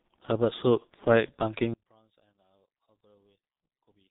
Herbal Soup Fried Pumpkin Prawns and Gobi